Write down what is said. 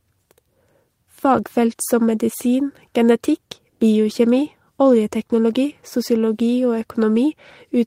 Fagfelt som medisin , genetikk, biokjemi, oljeteknologi, sosiologi og økonomi